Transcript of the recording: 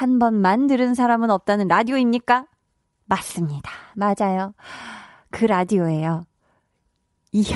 한 번만 들은 사람은 없다는 라디오입니까? 맞습니다. 맞아요. 그 라디오예요.